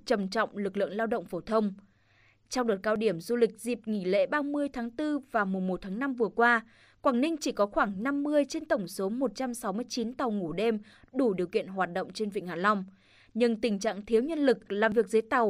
trầm trọng lực lượng lao động phổ thông. Trong đợt cao điểm du lịch dịp nghỉ lễ 30 tháng 4 và mùng 1 tháng 5 vừa qua, Quảng Ninh chỉ có khoảng 50 trên tổng số 169 tàu ngủ đêm đủ điều kiện hoạt động trên Vịnh Hạ Long. Nhưng tình trạng thiếu nhân lực làm việc dưới tàu